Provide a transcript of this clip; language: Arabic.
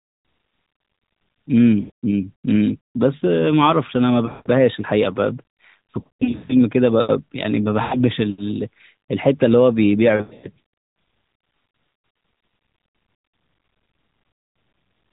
امم امم امم بس ما اعرفش انا ما بحبهاش الحقيقه ب- في كل فيلم كده ب- يعني ما بحبش ال- الحته اللي هو بيبيع بيها دي